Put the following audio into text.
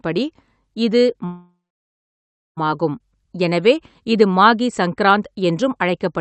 இது தொடக்கமாகும், எனவே இது 'மாகி சங்கிராந்த்' என்றும்